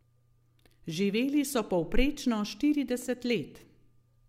Živeli so povprečno štirideset let.